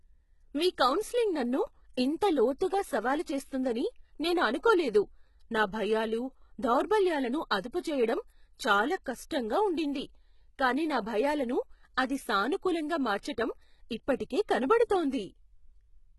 మీ counselling నన్ను ఇంత లోతుగా సవాలు చేస్తుందని నేను అనుకోలేదు! నా భయాలు, దౌర్బల్యాలను అదుపు చెయ్యడం చాలా కష్టంగా ఉండింది, కానీ నా భయాలను అది సానుకూలంగా మార్చటం ఇప్పటికే కనపడుతోంది.